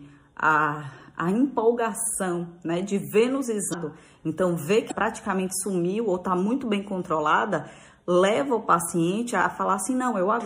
a, a empolgação né, de ver nos exames então ver praticamente sumiu ou está muito bem controlada, leva o paciente a falar assim, não, eu